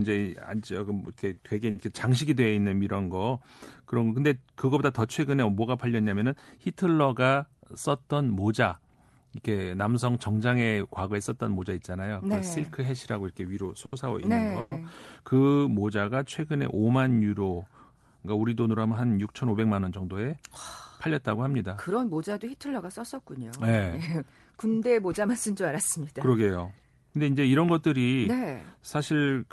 이제 조금 이렇게 되게 이렇게 장식이 되어 있는 이런 거 그런. 거. 근데 그거보다 더 최근에 뭐가 팔렸냐면은 히틀러가 썼던 모자. 이렇게 남성 정장에 과거에 썼던 모자 있잖아요. 그 네. 그 실크 햇이라고 이렇게 위로 솟아오 네. 있는 네. 거. 그 모자가 최근에 5만 유로 그러니까 우리 돈으로 하면 한 6,500만 원 정도에 팔렸다고 합니다. 그런 모자도 히틀러가 썼었군요. 네. 군대 모자만 쓴 줄 알았습니다. 그러게요. 근데 이제 이런 것들이 네. 사실